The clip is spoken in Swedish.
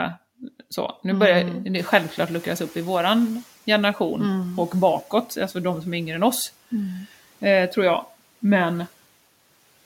så. Nu mm. börjar mm. det självklart luckras upp i våran generation mm. och bakåt, alltså de som är yngre än oss. Mm. Eh, tror jag. Men